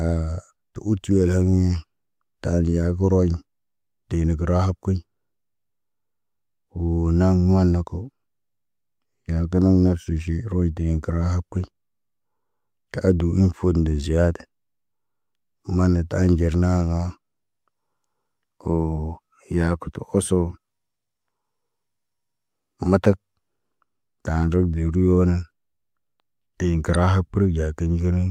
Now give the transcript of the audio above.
taha, tu ut ti wolhak ne. Tahal de ya ki roɲ, de na kə rahab kiɲ. Woo naŋg won na ko. Ya kə naŋg marsuʃi roɲ de kə rahab kiɲ. Tə adu min foot ne ziyada. Umane tə anɟer na ga. Woo ya kə to oso. Matak kaan rugbi riyonan. Dee ŋgərahat pur ɟa kə nɟinum.